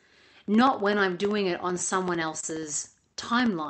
not when I'm doing it on someone else's timeline.